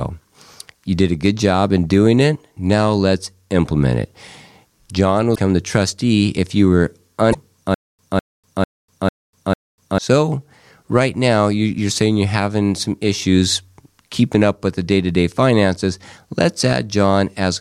You did a good job in doing it. Now let's implement it. John was become the trustee if you were So, right now, you, are saying you're having some issues keeping up with the day to day finances. Let's add John as a